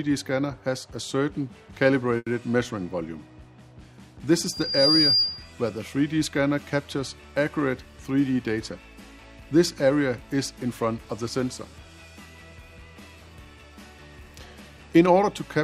scanner has a certain calibrated measuring volume. This is the area where the 3D scanner captures accurate 3D data. This area is in front of the sensor. In order to